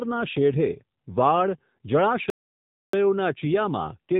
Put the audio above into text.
શેઢે, વાડ, જળાશયોના ચીયામાં કે